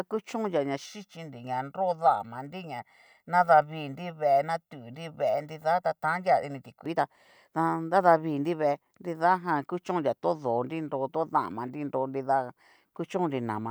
kuñonnria ña xhichinri ña nro damanriña naradavinri vee, natunri vee nrida ta tannria ini ti kuiita danravinri vee, nridajan kuchónnria tu dónri nro to damanri nro, nrida kuchónnri damanri nro nidajan kuchónnri namajan.